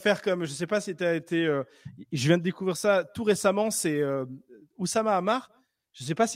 faire comme, je sais pas si tu as été, euh, je viens de découvrir ça tout récemment, c'est Oussama Amar, je ne sais pas si